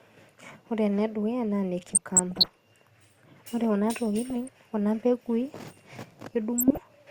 Ore ena e dukuya naa ene cucumber, ore Kuna tokitin, Kuna mbegui idumu